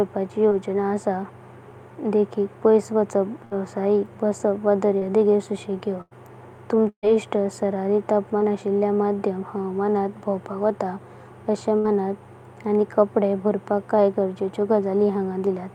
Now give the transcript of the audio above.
करपाचे येवजाण। आस देखिका पायस वाचपा, वेवसायिक, बासपक, दर्यादेघर आनी सुसेग घेवपाक तुंची इस्थ सरासरी तापमान। अशिलेंय मायादां हावामाना भवोपाक वाटा। अशें मनूना, कपडे भरपाक कण्य गरजेचो गजाली हांगा